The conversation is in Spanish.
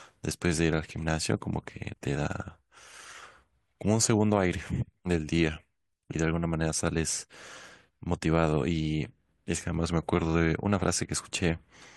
después de ir al gimnasio, como que te da como un segundo aire del día y de alguna manera sales motivado. Y es que además me acuerdo de una frase que escuché